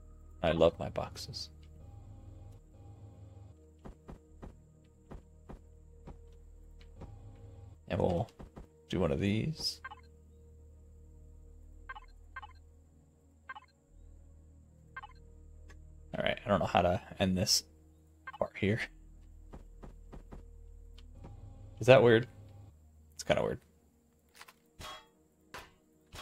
I love my boxes. And we'll do one of these. All right, I don't know how to end this part here. Is that weird? It's kind of weird.